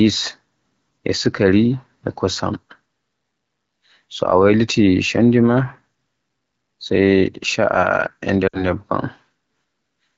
yis, e sukaari, e kosam. So a wayliti chondi maa sey caa e nder nebban.